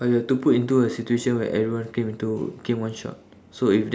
but you have to put into a situation where everyone came into came one shot so if that